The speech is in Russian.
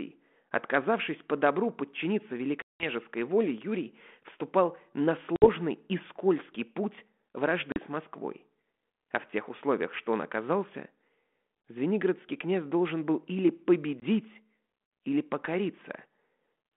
Отказавшись по добру подчиниться великокняжеской воле, Юрий вступал на сложный и скользкий путь вражды с Москвой. А в тех условиях, что он оказался, Звенигородский князь должен был или победить, или покориться –